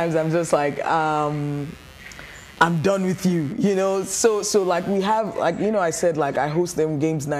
I'm just like, um, I'm done with you, you know. So so like we have like you know I said like I host them games night,